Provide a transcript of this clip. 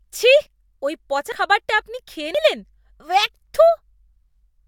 ছিঃ! ওই পচা খাবারটা আপনি খেয়ে নিলেন, ওয়াক থুঃ!